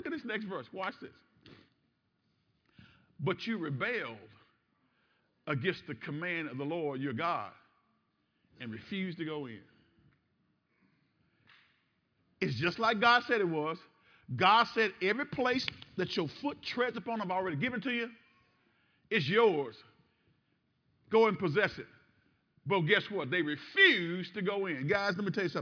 at this next verse. Watch this. But you rebelled against the command of the Lord your God and refused to go in. It's just like God said it was. God said, Every place that your foot treads upon, I've already given to you. It's yours. Go and possess it. But guess what? They refused to go in. Guys, let me tell you